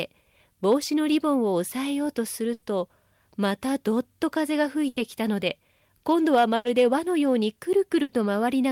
帽子のリボンを押さえようとするとまたどっと風が吹いてきたので今度はまるで輪のようにくるくると回りな